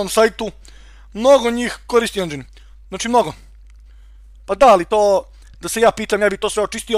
ovom sajtu, mnogo njih koristi engine. Znači mnogo. Pa da li to, da se ja pitam, ja bi to sve očistio,